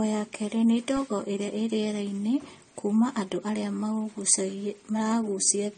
ya kerĩ nĩ ndogo i rĩera-inĩ kuma andũ angĩ maragucia